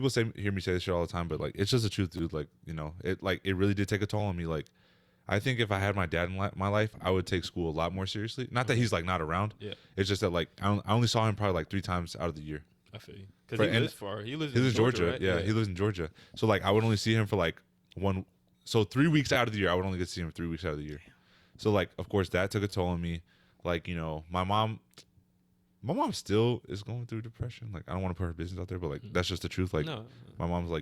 people say hear me say this shit all the time, but like it's just the truth, dude. Like you know, it like it really did take a toll on me. Like I think if I had my dad in li- my life, I would take school a lot more seriously. Not that he's like not around. Yeah. It's just that like I, I only saw him probably like three times out of the year. I feel you. Because he and- lives far. He lives He in lives in Georgia. right? yeah, he lives in Georgia. So like I would only see him for like one so three weeks out of the year, I would only get to see him three weeks out of the year. So like of course that took a toll on me. Like, you know, my mom my mom still is going through depression. Like I don't want to put her business out there, but like mm. that's just the truth. Like no. my mom's like